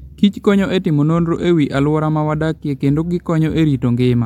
kich konyo e timo nonro e wi alwora ma wadakie kendo gikonyo e rito ngima.